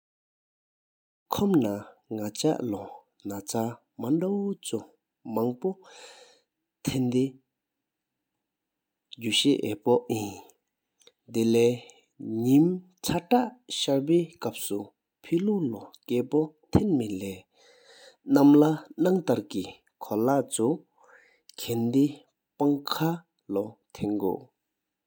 ནག་ཆེ་ཇུ་ནང་བཅུ་ཁོམ་ན་ནག་ཆ་ལོ་ནག་ཆ་མན་དོའུ་བཅུ་མང་པོ་ཐན་དེ་གུ་ཤ་ཧཱ་པོ་ཨིན། དལེཡ་ཉིམ་ཆ་ཏ་ཤར་བེ་ཀླད་སུ་འཕེ་ལུ་ལོ་ཀ་པོ་ཐེན་མི་ལེ། ནམ་ལ་ནང་དར་སྐད་ཁོ་ལ་བཅུ་ཁ་ད་ཕང་ཁ་ལོ་ཐེན་གའོ།